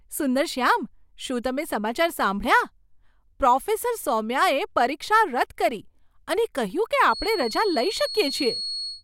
સુંદરશ્યામ, શું તમે સમાચાર સાંભળ્યા? પ્રોફેસર સૌમ્યાએ પરીક્ષા રદ કરી અને કહ્યું કે આપણે રજા લઈ શકીએ છીએ!